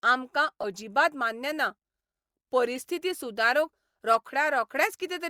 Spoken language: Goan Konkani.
आमकां अजिबात मान्य ना. परिस्थिती सुदारूंक रोखड्यारोखडेंच कितेंतरी